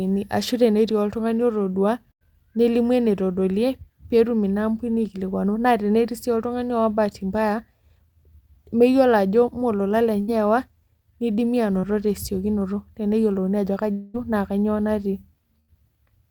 ashu tenetii oltung'ani otodua, nelimu ene todolie, petum inaambuni aikilikwanu. Na tenetii si oltung'ani oowa bahati mbaya, meyiolo ajo molola lenye eewa, nidimi anoto tesiokinoto. Teneyiolouni ajo kaja etiu, naa kanyioo natii.